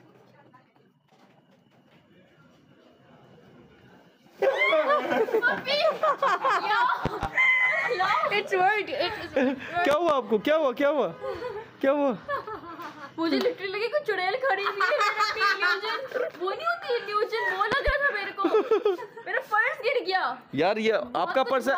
it's word क्या हुआ आपको क्या हुआ क्या हुआ क्या हुआ मुझे लिटरली लगी कोई चुड़ैल खड़ी थी हुई इल्यूजन वो नहीं होती इल्यूजन वो लग रहा था मेरे को मेरा पर्स गिर गया यार ये आपका पर्स है